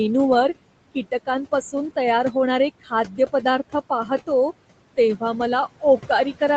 मेनूवर कीटकांपासून तयार होणारे खाद्यपदार्थ पाहतो, तेव्हा मला ओकारी